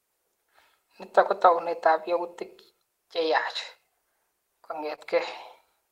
Nitok kotounet ab yautik cheyaach kongetkei.